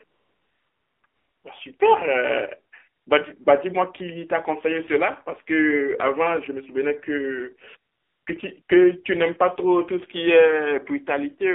bah super. euh, bah, di- bah dis-moi qui t'a conseillé cela, parce que avant je me souvenais que que tu, que tu n'aimes pas trop tout ce qui est brutalité et